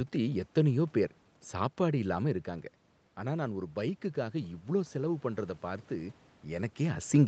சுத்தி எத்தனையோ பேர் சாப்பாடு இல்லாம இருக்காங்க, ஆனா நான் ஒரு பைக்குக்காக இவ்ளோ செலவு பண்றது பார்த்து எனக்கே அசிங்கமா